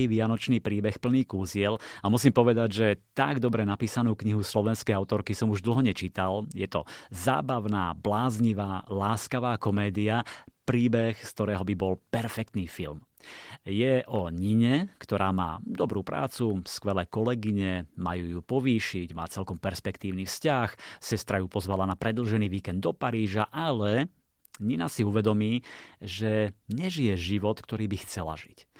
vianočný príbeh plný kúziel a musím povedať, že tak dobre napísanú knihu slovenskej autorky som už dlho nečítal. Je to zábavná, bláznivá, láskavá komédia, príbeh, z ktorého by bol perfektný film. Je o Nine, ktorá má dobrú prácu, skvelé kolegyne, majú ju povýšiť, má celkom perspektívny vzťah, sestra ju pozvala na predlžený víkend do Paríža, ale Nina si uvedomí, že nežije život, ktorý by chcela žiť.